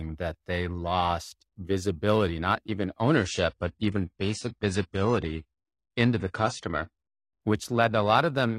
that they lost visibility, not even ownership, but even basic visibility into the customer, which led a lot of them